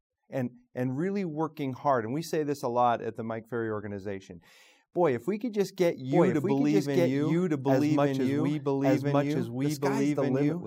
and, and really working hard. And we say this a lot at the Mike Ferry organization. Boy, if we could just get you to believe in you as much as we believe in you, the sky's the limit